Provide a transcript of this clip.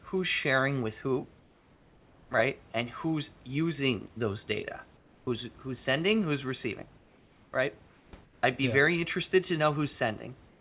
who's sharing with who, right? And who's using those data who's who's sending, who's receiving, right? I'd be yeah. very interested to know who's sending.